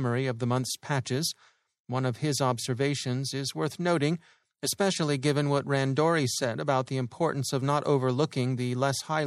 of the month's patches. One of his observations is worth noting, especially given what Randori said about the importance of not overlooking the less highly